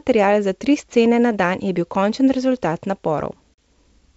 material za tri scene na dan je bil končen rezultat naporov.